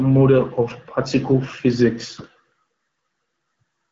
model of particle physics.